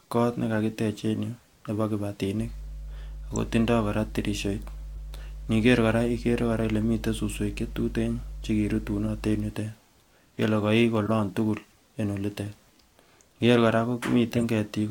kot nekakitech en yu nepo kibatinik akotindo kora tirisiot iniker kora ikere ile miten suswek chetuten chekirutunot en yutet ikere ile koik olon tugul en olitet, iniker kora komiten ketik